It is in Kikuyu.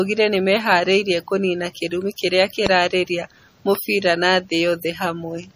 maugire nĩmeharĩirie kũnina kĩrumi kĩrĩa kĩrarĩa mũbira na thĩ yothe hamwe